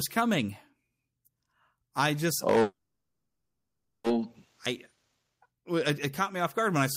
coming. I just oh I it, it, caught me off guard when I saw